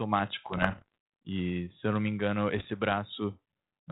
automático, né? E se eu não me engano, esse braço não